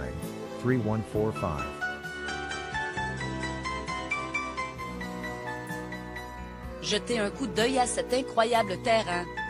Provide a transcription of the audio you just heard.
3145. Jetez un coup d'œil à cet incroyable terrain,